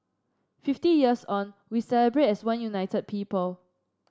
fifty years on we celebrate as one united people